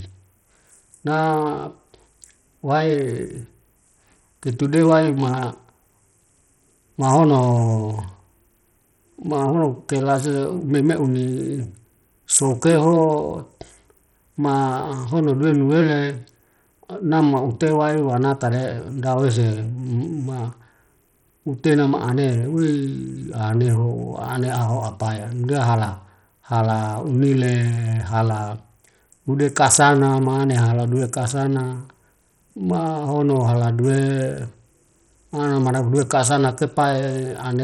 na wae ketude wai ma mahono mahono kelese memeuni sokeho ma hono duwe nuele nama utewai wanatade dawese ma utenama ane wei aneho ane aho apaya mdehala hala unile, hala udeka sana maane hola duwe kasana ma honu hala duwe kasan kepai aneho